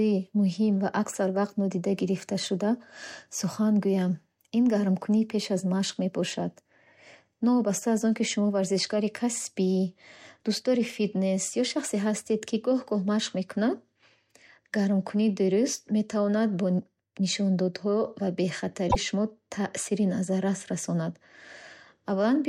муҳим ва аксар вақт нодида гирифташуда сухан гӯям ин гармкунӣ пеш аз машқ мебошад. Новобаста аз он ки шумо варзишгари касбӣ, дӯстдори фитнес ё шахсе ҳастед, ки гоҳ-гоҳ машқ мекунад, гармкунии дӯруст метавонад ба нишондодҳо ва бехатарии шумо таъсири назаррас расонад. Аввалан,